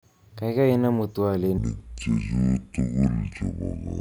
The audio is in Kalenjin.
Kaikai inemu twolinik chechu tugul chebo